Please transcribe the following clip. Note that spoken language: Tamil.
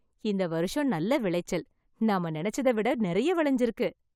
இந்த வருஷம் நல்ல விளைச்சல், நம்ம நினைச்சதை விட நிறைய விளைஞ்சு இருக்கு.